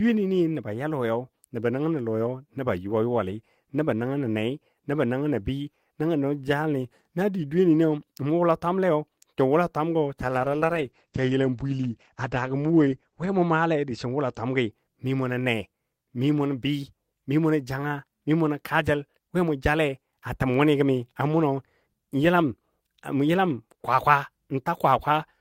dweyeni nəba yaa lɔi nəba nəngnɔ lɔi nəba yuwa yuwali nəbɔ nəngən nei, nəbɔ nəngən bɨi nəbɔ nangən jəjaləni na di dweyeni mu wʊla twanle sən wʊla twamgɔ sa lara larai sa yəlam bwili a daagɔ mʊ woi we mu maale disən wʊla twangii, mi mʊ nə ne, mi mʊ nə bɨi, mi mu nən janga mi munə kaajəl we mu jale a təm wʊnɨ gəmi mʊnɔ yelam kwakwa n ta kwakwa